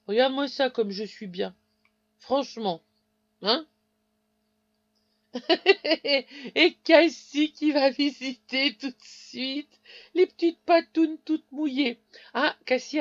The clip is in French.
Regarde-moi ça comme je suis bien. Franchement. Hein Et Cassie qui va visiter tout de suite les petites patounes toutes mouillées. Ah, Cassie